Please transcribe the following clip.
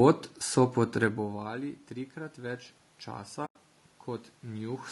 pot so potrebovali trikrat več časa kot Njuh